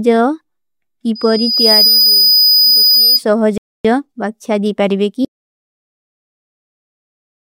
ଇପରୀ ତିଯାରୀ ହୁଏ। ଗଟିଯେ ସହଜ ବାକ୍ଚ୍ଯା ଦୀ ପାଡୀ ବେକୀ।